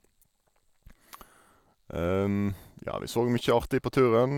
Ja, vi så mye artig på turen.